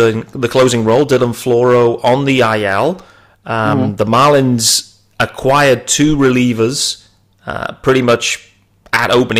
the closing role, Dylan Floro on the IL. Um, mm. The Marlins acquired two relievers uh, pretty much at opening